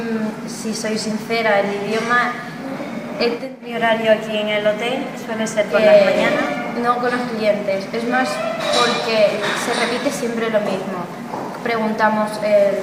mm, si soy sincera, el idioma... Este Mi horario aquí en el hotel suele ser por las eh, mañanas. No con los clientes, es más porque se repite siempre lo mismo. Preguntamos, eh,